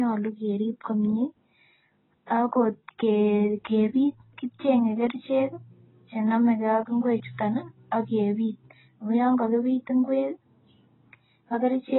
konyolu kerib komie ak kebit, kicheng'e kerichek ih chenomegee ak ngwek chuton ih akebit. Ako yan kakibit ngwek ak kerichek